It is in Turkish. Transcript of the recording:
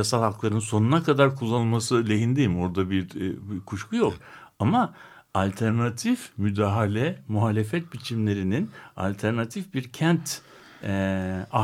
yasal hakların sonuna kadar kullanılması lehindeyim. Orada bir, e, bir kuşku yok. Ama alternatif müdahale, muhalefet biçimlerinin alternatif bir kent e,